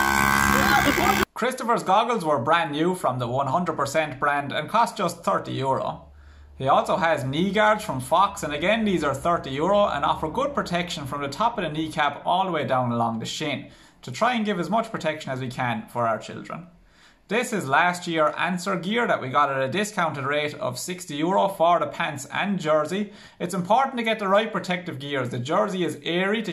Christopher's goggles were brand new from the 100% brand and cost just 30 euro. He also has knee guards from Fox, and again, these are 30 euro and offer good protection from the top of the kneecap all the way down along the shin to try and give as much protection as we can for our children. This is last year answer gear that we got at a discounted rate of 60 euro for the pants and jersey. It's important to get the right protective gear. The jersey is airy to